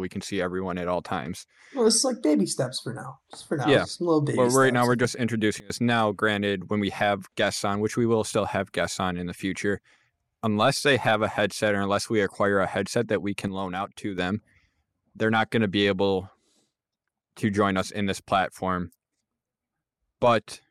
we can see everyone at all times. Well, it's like baby steps for now. Just for now. Yeah. Just little baby well, right steps. now we're just introducing this. Now, granted, when we have guests on, which we will still have guests on in the future, unless they have a headset or unless we acquire a headset that we can loan out to them, they're not going to be able to join us in this platform. But